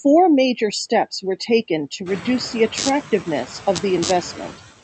Four major steps were taken to reduce the attractiveness of the investment.